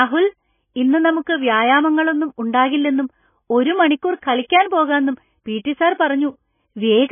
രാഹുൽ! ഇന്ന് നമുക്ക് വ്യായാമങ്ങളൊന്നും ഉണ്ടാകില്ലെന്നും ഒരു മണിക്കൂർ കളിക്കാൻ പോകാന്നും പീ.റ്റി. സർ പറഞ്ഞു! വേഗം